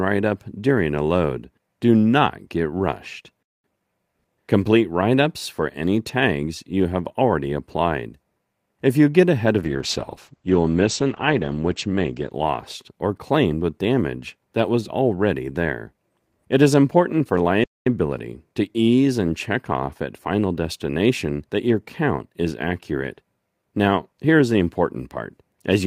write up during a load. Do not get rushed. Complete write-ups for any tags you have already applied. If you get ahead of yourself, you will miss an item which may get lost or claimed with damage that was already there. It is important for liability to ease and check off at final destination that your count is accurate. Now, here's the important part. As